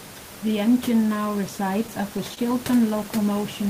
The engine now resides at the Shildon Locomotion